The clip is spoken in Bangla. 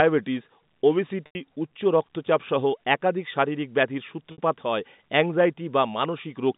ডায়াবিটিস, ওবেসিটি, উচ্চরক্তচাপ সহ একাধিক শারীরিক ব্যাধির সূত্রপাত হয় অ্যাংক্সাইটি বা মানসিক রোগ